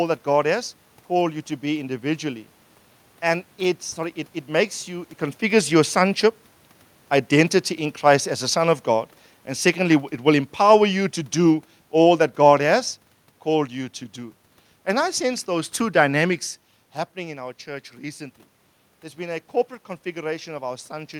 that God has called you to be individually. And it, sorry, it, it makes you, it configures your sonship, identity in Christ as a son of God. And secondly, it will empower you to do all that God has called you to do. And I sense those two dynamics happening in our church recently. There's been a corporate configuration of our sonship